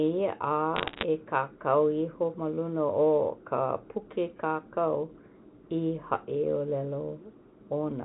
nei a e kākau iho ma luna o ka puke kākau i haʻi ʻōlelo. ona.